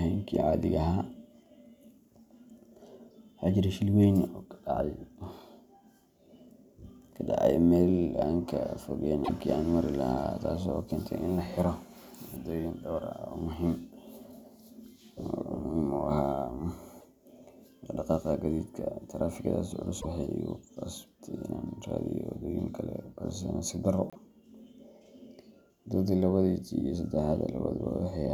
ahayn kii caadiga ahaa. Waxaa jiray shil weyn oo ka dhacay meel aan ka fogeyn halkii aan mari lahaa, taas oo keentay in la xiro waddooyin dhowr ah oo muhiim u ahaa dhaq-dhaqaaqa gaadiidka. Taraafikadaas culus waxay igu qasbtay inaan raadiyo wadooyin kale, balse nasiib darro, wadadii labaad iyo tii saddexaad labaduba waxay